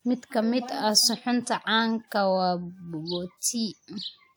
Mid ka mid ah suxuunta caanka ah waa Bobotie